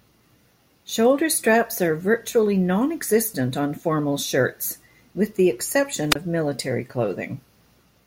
Shoulder straps are virtually non-existent on formal shirts, with the exception of military clothing.